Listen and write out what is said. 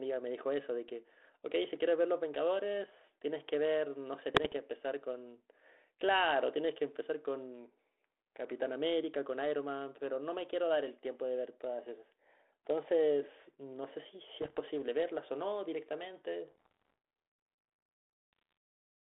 amiga me dijo eso, de que, ok, si quieres ver Los Vengadores, tienes que ver, no sé, tienes que empezar con, claro, tienes que empezar con Capitán América, con Iron Man, pero no me quiero dar el tiempo de ver todas esas. Entonces, no sé si, si es posible verlas o no directamente.